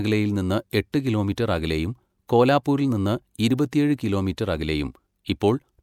നിന്ന് എട്ട് കിലോമീറ്റര് അകലെയും കോലാപ്പൂരിൽ നിന്ന് ഇരുപത്തിയേഴ് കിലോമീറ്റർ അകലെയും ഇപ്പോൾ